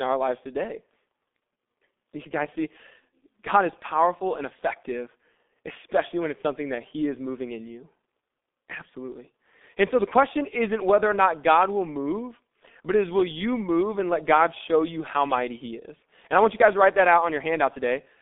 our lives today. You guys see, God is powerful and effective, especially when it's something that he is moving in you. Absolutely. And so the question isn't whether or not God will move, but is will you move and let God show you how mighty he is? And I want you guys to write that out on your handout today.